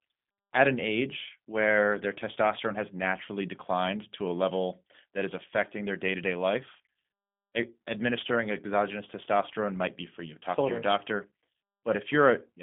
at an age where their testosterone has naturally declined to a level that is affecting their day to day life, administering exogenous testosterone might be for you. Talk totally. to your doctor. But if you're